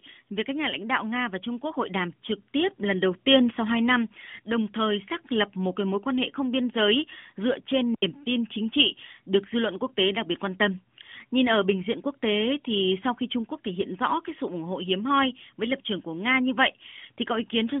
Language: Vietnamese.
việc các nhà lãnh đạo Nga và Trung Quốc hội đàm trực tiếp lần đầu tiên sau 2 năm, đồng thời xác lập một cái mối quan hệ không biên giới dựa trên niềm tin chính trị được dư luận quốc tế đặc biệt quan tâm. Nhìn ở bình diện quốc tế thì sau khi Trung Quốc thể hiện rõ cái sự ủng hộ hiếm hoi với lập trường của Nga như vậy thì có ý kiến cho